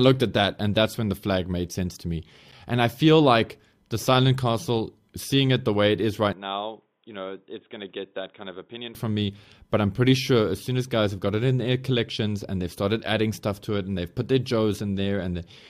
looked at that, and that's when the Flagg made sense to me. And I feel like the Silent Castle, seeing it the way it is right now, you know, it's going to get that kind of opinion from me. But I'm pretty sure as soon as guys have got it in their collections and they've started adding stuff to it and they've put their Joes in there and,